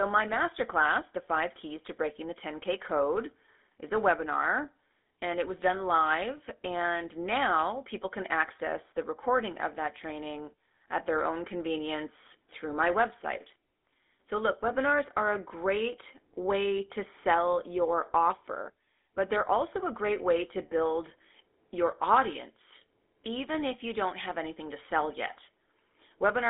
my masterclass, The Five Keys to Breaking the 10K Code, is a webinar and it was done live. And now people can access the recording of that training at their own convenience through my website. So, look, webinars are a great way to sell your offer, but they're also a great way to build your audience, even if you don't have anything to sell yet. Webinars